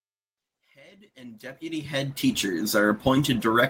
Head and deputy-head teachers are appointed directly